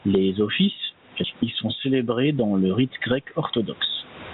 Les offices — catholiques — y sont célébrés dans le rite grec orthodoxe.